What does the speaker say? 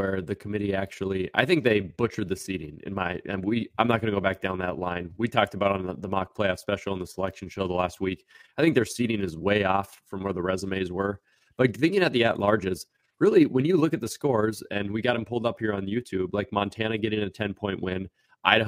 where the committee actually. I think they butchered the seating in my. And we, I'm not going to go back down that line. We talked about on the, the, mock playoff special and the selection show the last week. I think their seating is way off from where the resumes were. But thinking at the at larges, really, when you look at the scores, and we got them pulled up here on YouTube, like Montana getting a 10 point win, Idaho